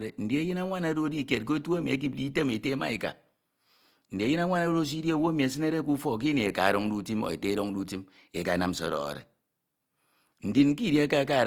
edi eyin anwan oro edi kied ke otu emi ekipde item ete ma eka. edi eyin anwan esisi owu emi esinede ke ufọk ke ini ọdọñde utim o ete odoñde utim. ekanam se ọkokhọde. ndin ke edieke akade